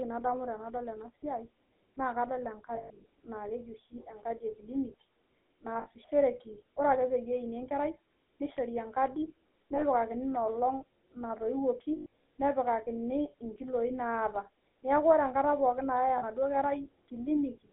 nadamu tenadol ena Siaii naa kadol enkadi naa kejo oshi enkadi ee clinic naasishoreki ore ake peeini enkerai nishori enkadi nepikakini ina olong natoiwuoki nepikakini inkiloii naata neeku kore enkata pookin nayae enaduoo enkerai clinic